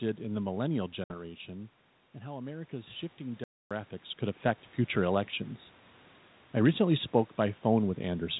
in the millennial generation and how America's shifting demographics could affect future elections. I recently spoke by phone with Anderson,